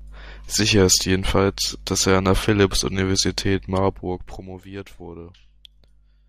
Sicher ist jedenfalls, dass er an der Philipps-Universität Marburg promoviert wurde.